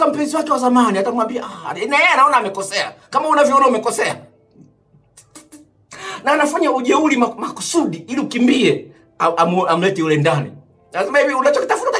mpenzi wake wa zamani, atamwambia ah, na yeye anaona amekosea kama unavyoona umekosea, na anafanya ujeuri makusudi ili ukimbie am, amlete yule ndani. Lazima hivi unachokitafuta